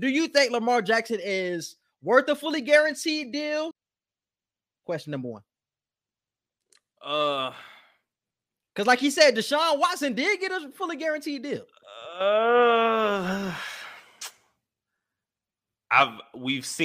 do you think Lamar Jackson is worth a fully guaranteed deal? Question number one. Uh, because like he said, Deshaun Watson did get a fully guaranteed deal. Uh, I've we've seen